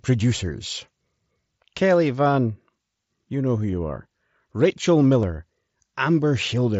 producers. Kelly Van, you know who you are. Rachel Miller, Amber Hilder,